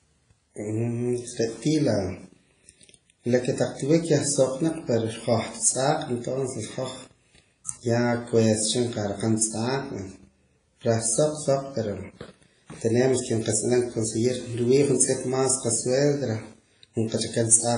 je' tii la la kotaq tiwik yah suq naak pero jooj ta tz'aak entonces hoj ya cuesta cha nkaraqam tz'aak reh suq suq pero tenemos que riwii' juntz'ip m'as qasueldo reh nqach'akaam tz'aak